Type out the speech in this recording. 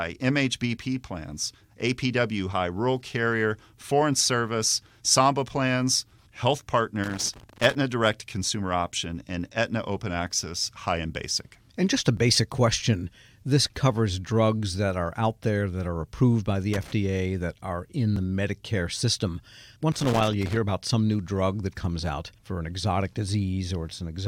MHBP plans, APW High, Rural Carrier, Foreign Service, SAMBA plans, Health Partners, Aetna Direct Consumer Option, and Aetna Open Access High and Basic. And just a basic question this covers drugs that are out there, that are approved by the FDA, that are in the Medicare system. Once in a while, you hear about some new drug that comes out for an exotic disease or it's an